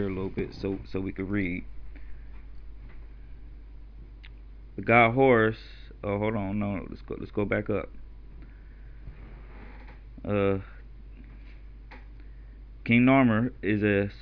a little bit so so we could read. The god Horus. Oh, hold on. No, let's go. Let's go back up. Uh. King Narmer is a